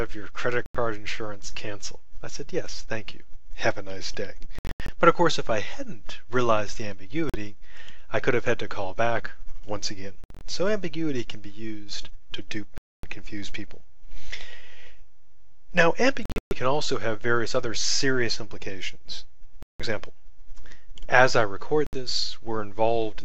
have your credit card insurance canceled? I said, yes, thank you. Have a nice day. But of course, if I hadn't realized the ambiguity, I could have had to call back once again. So ambiguity can be used to dupe and confuse people. Now, ambiguity can also have various other serious implications. example, as I record this, we're involved in